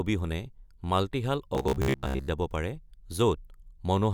অবিহনে মাল্টিহাল অগভীৰ পানীত যাব পাৰে য’ত